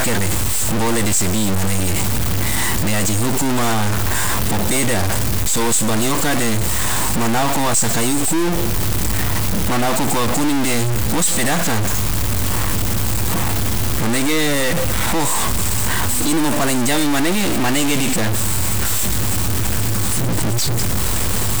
akere bole de sibi manege de aje huku ma popeda so wos bali oka de ma naoko wa sakai uku ma naoko kua kuning de wospedaka manege poh inomo paling ijame manege manege dika.